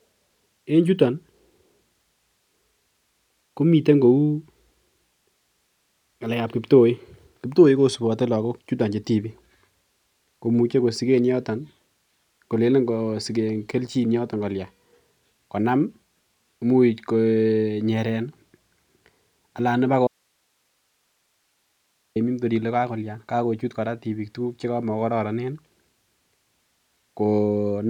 en chuton ii komiten kou ngalekab kiptoik, kiptoik kosibote lagok chuton chu tibiik komuche kosigen yoton ii kolelen kosiken keljin yoton kolian konam imuch konyeren alan ibaa koim im tor ile kokakolian, kokochut koraa tibiik tuguk chekama kokororone konam